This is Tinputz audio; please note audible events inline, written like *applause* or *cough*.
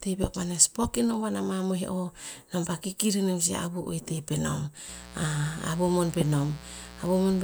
oete peo panes pok kenobuan a mamoeh o. Nom pa kikir inem sih e avu oete penom, *hesitation* avu mon penom, avu mon